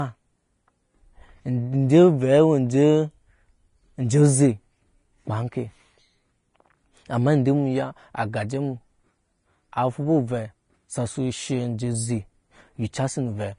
inde ovɛɛ owe enje eze kpan enke amma ende emu ya agaje emu a fuba ovɛ sasu she enje oze yizasi nu ovɛ